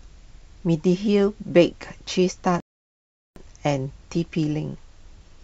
Mediheal Bake Cheese Tart and T P Link